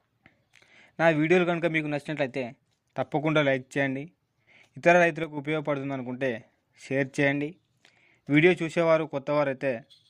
నా వీడియోలు కనుక మీకు నచ్చినట్లయితే తప్పకుండా లైక్ చేయండి ఇతర రైతులకు ఉపయోగపడుతుంది అనుకుంటే షేర్ చేయండి వీడియో చూసేవారు కొత్తవారైతే